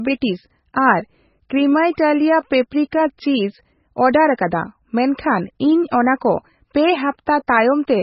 diabetes ᱟᱨ ᱠᱨᱤᱢᱮᱭᱛᱟᱞᱤᱭᱟ paprika cheese ᱚᱰᱟᱨᱟᱠᱟᱫᱟ ᱢᱮᱱᱠᱷᱟᱱ ᱤᱧ ᱚᱱᱟᱠᱚ ᱯᱮ ᱦᱟᱯᱛᱟ ᱛᱟᱭᱚᱢ ᱛᱮ